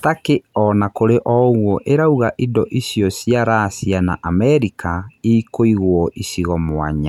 Takĩ ona kũrĩ o ũguo ĩrauga indo icio cia Racia na Amerika ikũiguo icigo mwanya.